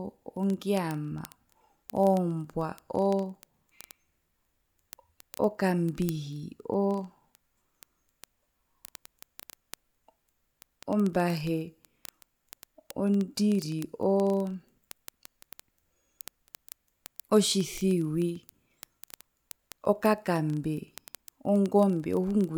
ongeama, ombua, okambihi, ombahe ondiri oo oo otjisiui, okakambe, ongombe, ohunguriva,